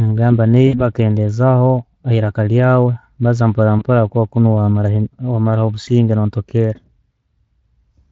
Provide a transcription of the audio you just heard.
Nemugamba neighbour kendezaho, eiraka lyawe, baaza mpora mpora habwokuba kunnu, wamaraho wamraho obusinge nontokera.